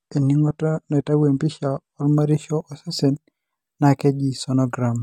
eningoto naitayu empisha olmoirisho osesen na kejii sonogram.